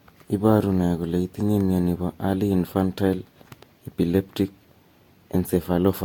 Iporu ne kole itinye mioni po Early infantile epileptic encephalopathy